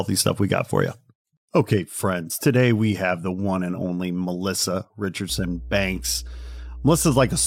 healthy stuff we got for you. Okay, friends, today we have the one and only Melissa Richardson Banks. Melissa's like a